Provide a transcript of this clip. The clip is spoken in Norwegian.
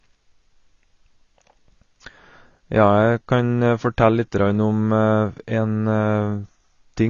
Ja, jeg kan fortelle lite grann om en ting